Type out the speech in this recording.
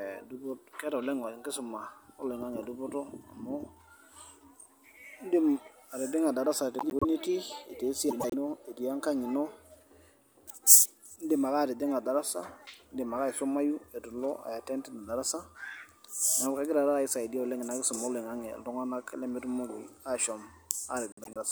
dupoto keeta oleng' enkisuma oloing'ang'e dupoto amu eidim atijing'a darasa tewueji nitii, etii esiai ino, etii Engang' ino, iidim ake atijing'a darasa, idim ake aisumayu eitu ilo aiyatend Ina darasa neeku kegira taat oleng' aisaidia iltung'anak oleng' Ina kisuma oloing'ang'e iltung'anak lemetumoki aashom aatijing' idarasani.